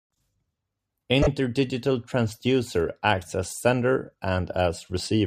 Interdigital transducer acts as sender and as receiver.